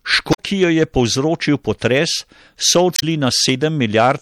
Škodo, ki jo je povzročil potres, so ocenili na sedem milijard